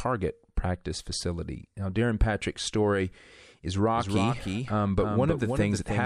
Target practice facility. Now, Darren Patrick's story is rocky, um, but one of the things that